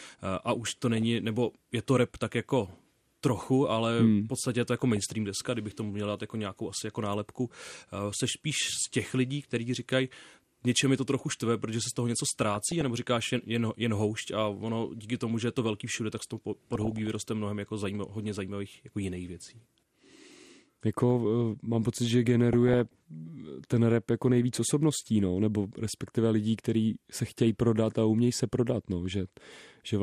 a už to není, nebo je to rap tak jako trochu, ale hmm. v podstatě je to jako mainstream deska, kdybych tomu měl dát jako nějakou asi jako nálepku. Eh, seš spíš z těch lidí, kteří říkají, něčem je to trochu štve, protože se z toho něco ztrácí, nebo říkáš jen, jen, jen houšť a ono díky tomu, že je to velký všude, tak z toho podhoubí vyroste mnohem jako zajímav, hodně zajímavých jako jiných věcí jako eh, mám pocit, že generuje ten rap jako nejvíc osobností, no, nebo respektive lidí, kteří se chtějí prodat a umějí se prodat, no, že, že